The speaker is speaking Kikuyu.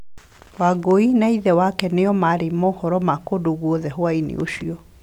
Wangũi na ithe wake nĩo maarĩ mohoro ma kũndũ gwothe hwaiinĩ ũcio.